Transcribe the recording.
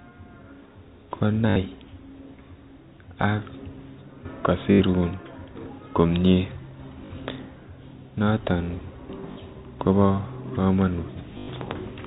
konai ak kosirun komie noton kobo kamanut